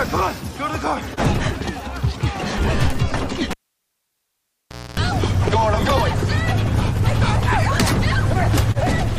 to the car! Go! Go! I'm going,